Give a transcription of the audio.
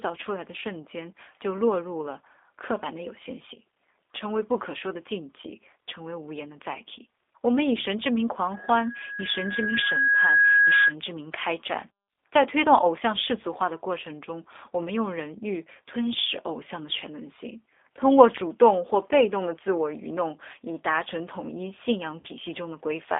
造出来的瞬间，就落入了刻板的有限性，成为不可说的禁忌，成为无言的载体。我们以神之名狂欢，以神之名审判，以神之名开战。在推动偶像世俗化的过程中，我们用人欲吞噬偶像的全能性，通过主动或被动的自我愚弄，以达成统一信仰体系中的规范。